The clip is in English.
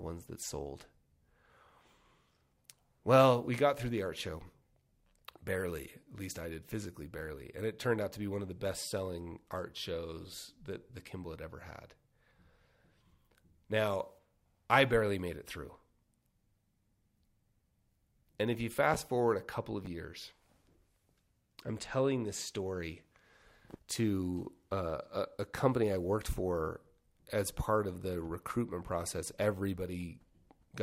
ones that sold." Well, we got through the art show barely at least i did physically barely and it turned out to be one of the best selling art shows that the kimball had ever had now i barely made it through and if you fast forward a couple of years, I'm telling this story to uh, a, a company I worked for as part of the recruitment process. Everybody